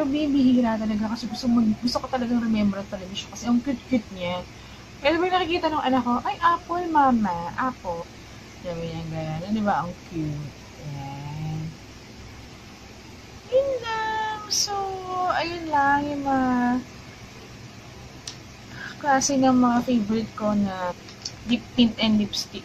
bibihira talaga kasi gusto, mo, gusto ko talaga remember talaga siya kasi ang cute-cute niya. Pero may nakikita ng anak ko, ay, apple, mama, apple. Sabi niya gano'n. Di ba? Ang cute. Ayan. In them, so ayun lang yung mga klase ng mga favorite ko na deep tint and lipsticks